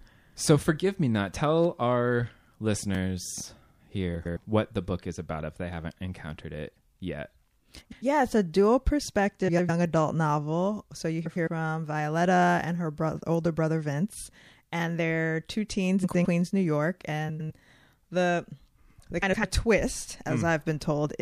So forgive me not. Tell our listeners hear what the book is about if they haven't encountered it yet. Yeah, it's a dual perspective young adult novel. So you hear from Violetta and her bro- older brother Vince, and they're two teens in Queens, New York, and the the kind of twist, as mm. I've been told,